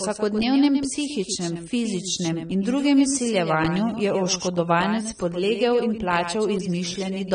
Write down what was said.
Po vsakodnevnem psihičnem, fizičnem in drugem izsiljevanju je oškodovanec podlegel in plačal izmišljeni